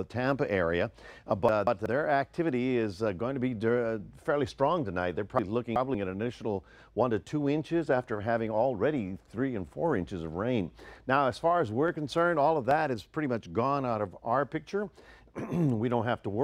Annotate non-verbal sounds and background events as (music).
Tampa area. Uh, but uh, their activity is uh, going to be uh, fairly strong tonight. They're probably looking at an initial one to two inches after having already three and four inches of rain. Now, as far as we're concerned, all of that is pretty much gone out of our picture. (clears throat) we don't have to